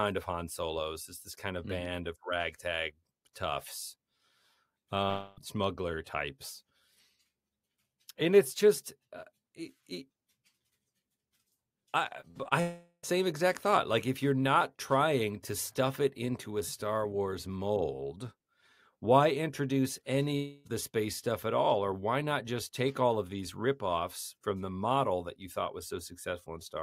kind of Han Solos. It's this kind of mm-hmm. band of ragtag toughs, um, smuggler types, and it's just. Uh, it, I I same exact thought. Like if you're not trying to stuff it into a Star Wars mold, why introduce any the space stuff at all or why not just take all of these rip-offs from the model that you thought was so successful in Star